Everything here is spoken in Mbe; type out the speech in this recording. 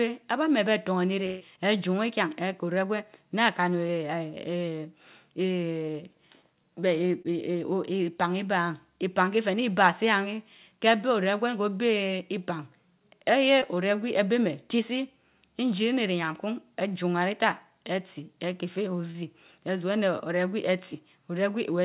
ben aban mah aber etornenii reh, dun itian sther onengwen naan kan o eeeh eehe beh eh ipan ipan, ipan ki feh nii ibatsi yien neh ken bah oregwen Koben ech lean ayeh! Oregwi eben men trisil, indei prebrii lyiam Kun ejun wara ita, etsii ekeh feh ozii, ezeh pen eneh oregwi etsi, oregwi weh